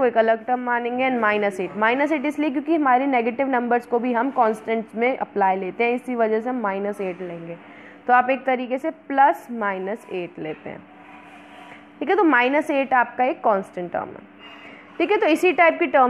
को एक अलग टर्म मानेंगे and minus eight minus eight इसलिए क्योंकि हमारे नेगेटिव नंबर्स को भी हम कॉन्स्टेंट्स में अप्लाई लेते हैं इसी वजह से हम माइनस एट लेंगे तो आप एक तरीके से प्लस माइनस एट लेते हैं ठीक है तो माइनस एट आपका एक कांस्टेंट टर्म है ठीक है तो इसी टाइप की टर्म्स